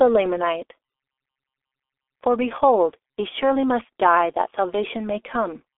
the Lamanite. For behold, he surely must die that salvation may come.